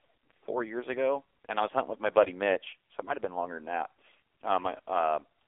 four years ago, and I was hunting with my buddy Mitch, so it might have been longer than that. Um, uh, one